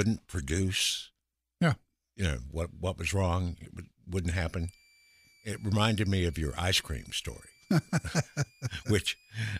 couldn't produce you know what what was wrong wouldn't happen. It reminded me of your ice cream story, which